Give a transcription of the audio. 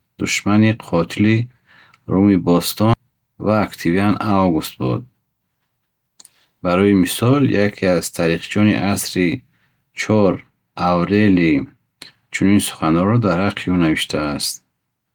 душмани қотили Руми Бостон ва Активиан Август буд. Барои мисол, яке аз таърихчиени асри чор Аврелий чунин суханҳоро дар ҳақи ӯ навиштааст.